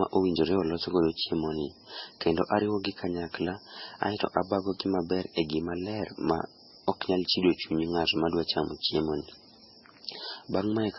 ma owinjore olos godo chiemo ni, kendo ariwo gi kanyakla, aeto abago gi maber e gima ler ma ok nyal chido chuny ng'at madwa chamo chiemo ni. Bang' mae